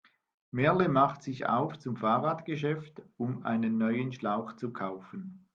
Merle macht sich auf zum Fahrradgeschäft, um einen neuen Schlauch zu kaufen.